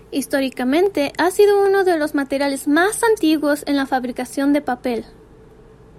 Históricamente ha sido uno de los materiales más antiguos en la fabricación de papel.